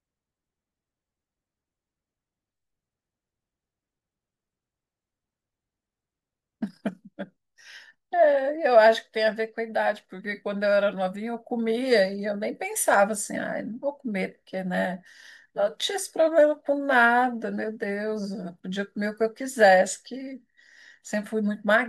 É, eu acho que tem a ver com a idade, porque quando eu era novinha eu comia e eu nem pensava assim, ai, não vou comer, porque, né? Não tinha esse problema com nada, meu Deus, eu podia comer o que eu quisesse, que sempre fui muito